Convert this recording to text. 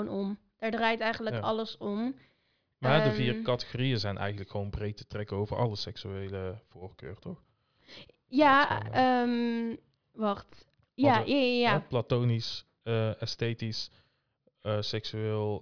om. Daar draait eigenlijk alles om. Maar de ehm, vier categorieën zijn eigenlijk gewoon breed te trekken over alle seksuele voorkeur, toch? Ja, eh, ehm, wacht. Ja, ja, ja, Platonisch, eh, esthetisch, seksueel